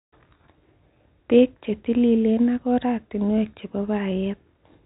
Beek che tililen ak oratinwek chebo bayet.